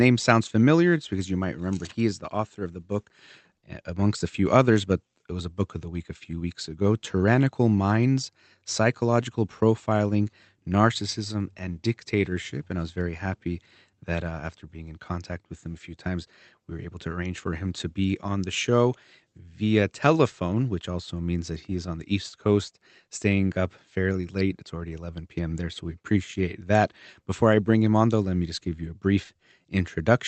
name sounds familiar, it's because you might remember he is the author of the book, eh, amongst a few others, but it was a book of the week a few weeks ago Tyrannical Minds, Psychological Profiling, Narcissism, and Dictatorship. And I was very happy that uh, after being in contact with him a few times, we were able to arrange for him to be on the show via telephone, which also means that he is on the East Coast, staying up fairly late. It's already 11 p.m. there, so we appreciate that. Before I bring him on, though, let me just give you a brief introduction.